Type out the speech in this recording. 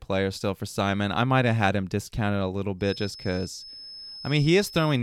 player still for Simon. I might have had him discounted a little bit just because, I mean, he is throwing